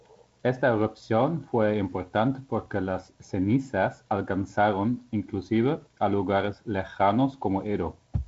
Esta erupción fue importante porque las cenizas alcanzaron inclusive a lugares lejanos como Edo.